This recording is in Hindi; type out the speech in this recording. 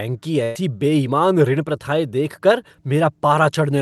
बैंक की ऐसी बेइमान ऋण प्रथाएँ देख कर मेरा पारा चढ़ने